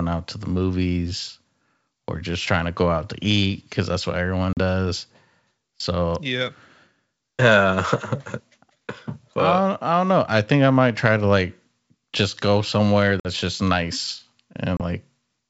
out to the movies or just trying to go out to eat because that's what everyone does. So yeah, yeah. but, I, don't, I don't know. I think I might try to like just go somewhere that's just nice and like